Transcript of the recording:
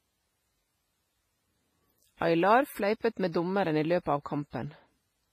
Aylar fleipet med dommeren i løpet av kampen.